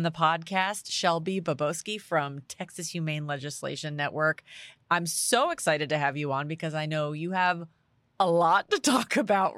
the podcast, Shelby Bobosky from Texas Humane Legislation Network. I'm so excited to have you on because I know you have a lot to talk about